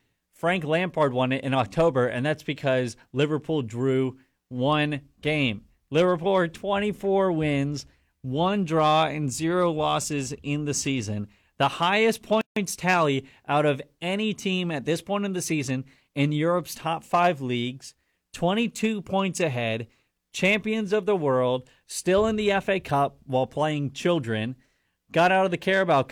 Frank Lampard won it in October, and that's because Liverpool drew one game. Liverpool are 24 wins, one draw, and zero losses in the season. The highest points tally out of any team at this point in the season in Europe's top five leagues, 22 points ahead, champions of the world, still in the FA Cup while playing children got out of the Carabao